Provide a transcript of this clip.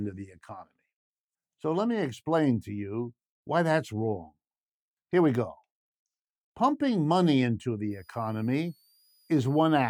into the economy. So let me explain to you why that's wrong. Here we go. Pumping money into the economy is one